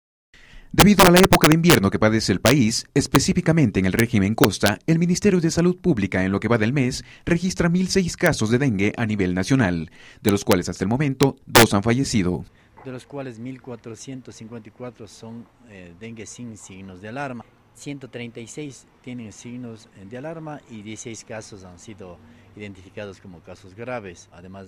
Debido a la época de invierno que padece el país, específicamente en el régimen Costa, el Ministerio de Salud Pública en lo que va del mes registra 1.006 casos de dengue a nivel nacional, de los cuales hasta el momento dos han fallecido. De los cuales 1.454 son eh, dengue sin signos de alarma, 136 tienen signos eh, de alarma y 16 casos han sido identificados como casos graves. Además,